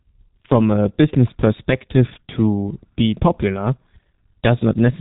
from a business perspective to be popular does not